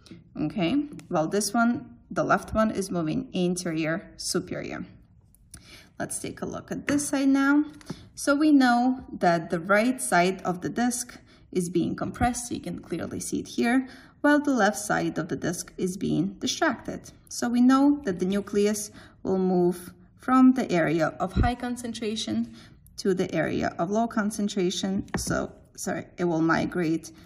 okay? Well, this one the left one is moving anterior superior. Let's take a look at this side now. So we know that the right side of the disc is being compressed, so you can clearly see it here, while the left side of the disc is being distracted. So we know that the nucleus will move from the area of high concentration to the area of low concentration. So, sorry, it will migrate